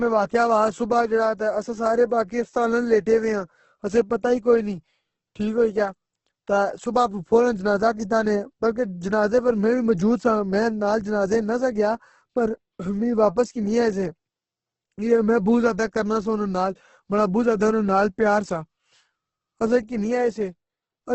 اے واقعہ ہویا صبح جیڑا تے اسساں سارے پاکستان اچ لیٹے نیاں اسساں پتہ ای کوئی نہیں، ٹھیک ہوئی یا؟ تے صبح فوراً جنازہ کیتا نے، بلکے میں وی جنازے اچ موجود ساں میں نال جنازے تے نیا سا گیا، پر کیں کی واپس کننی آئے سے۔ میں باووں زیادہ کرنا ساں اننا نال، ماڑا باوں زیادہ اننا نے نال پیار سا۔ اسساں کننی آئے سے، پتہ